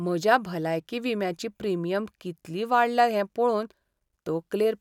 म्हज्या भलायकी विम्याची प्रीमियम कितली वाडल्या हें पळोवन तकलेर